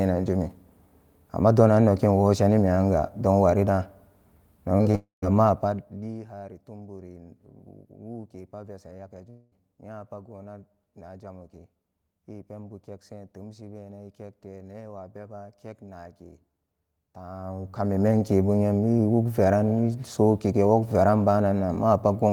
a-nyenan jumi amma donan nogi inwosheni menyanga don waridan dongega mapat lihari tumburi wu-wukepu vesan nyagani nyapa gonanan jamoke epebukeksen temshi bena ekekte neewu beba kek naake taakami mmenkebu nyem miwuk veran mi sokige wogueranbanan mapa